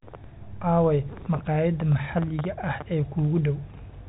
aaway maqaayada maxaliga ah ee kuugu dhow?